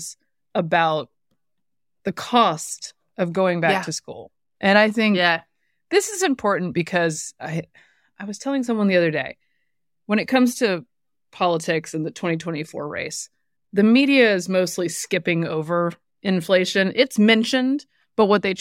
about the cost of going back yeah. to school. And I think yeah. this is important because I I was telling someone the other day, when it comes to politics and the 2024 race, the media is mostly skipping over inflation. It's mentioned, but what they